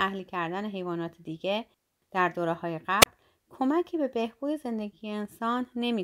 اهلی کردن حیوانات دیگه در دوره های قبل کمکی به بهبود زندگی انسان